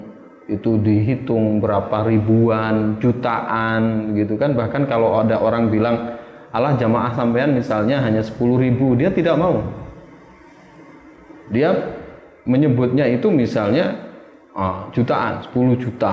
itu dihitung berapa ribuan, jutaan gitu kan. Bahkan kalau ada orang bilang Allah jamaah sampean misalnya hanya 10 ribu, dia tidak mau. Dia menyebutnya itu misalnya oh, jutaan, 10 juta